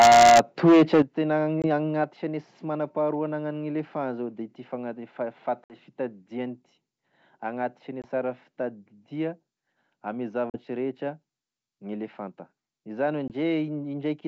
Toetra tena gny- agnaty isany sy manam-paharoa anagnanign'éléphant zao de ity fagna- fa- fatatry- fitadidiany ity, agnaty isany sara fitadidia amy zavatry rehetra ny elefanta, zany hoe ndre in- indaiky